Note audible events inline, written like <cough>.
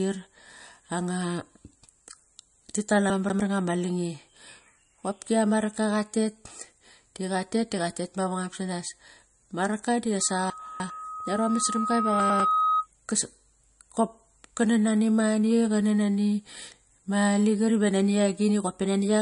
quir anga. Tital ama mar nga ma lange. Bopki ama raka qatet di qatet, di qatet mavangam sanas. Ma raka disa, ngia roman saram ga va qa <unintelligible> kop kanan nani mani, qanan nani maligar iva nani agini qop pa nani yanga